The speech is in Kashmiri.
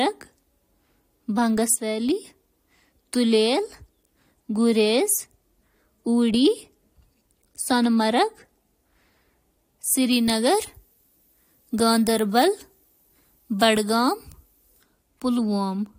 چنیی، بنگلور تہٕ حیدرآباد تہٕ باقی۔